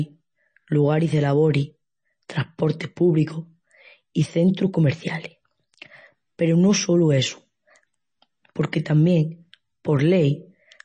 lugaris de lavoris, trasportis púbricus i centrus comercialis. Peru no solu essu, porque tamién, por Lei,